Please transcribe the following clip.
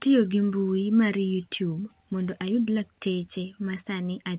atiyo gi mbui mar Youtube mondo ayud lakteche ma sani